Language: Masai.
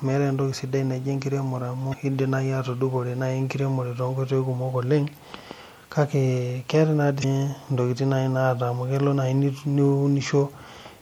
meetae entoki sidai naji enkiremore amuu eidim nai atudupore nai enkiremore to nkoitoi kumok oleng kake keata nai ninye ntokitin nai naata amu kelo naa niunisho,